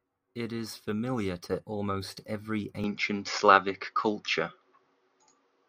It is familiar to almost every ancient slavic culture.